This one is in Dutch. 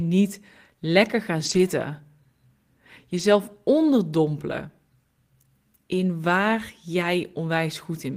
niet lekker gaan zitten? Jezelf onderdompelen in waar jij onwijs goed in